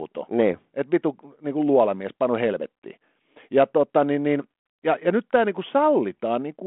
on. Niin. Että vittu niin kuin luolamies, panu helvettiin. Ja, tota, niin, niin, ja, ja nyt tämä niin sallitaan niin